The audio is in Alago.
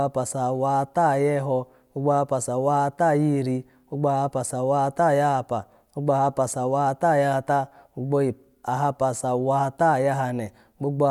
ahapa sawahata ayeho, gbogbo ahapa sawahata ayihiri, gbogbo ahapa sawahata ayahapa, gbogbo ahapa sawahata ayahata, gbogbo ahapa sawahata ayahane, gbogbo